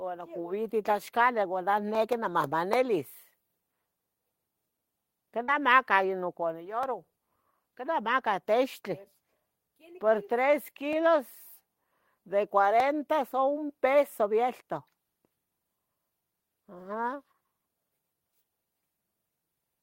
uan occouiti itlaxcali uan neh nequi nimahmanilis. Quinamacah inon conyoron, quinamacah textleh. por tres kilos de cuarenta su un peso vieltoh ahh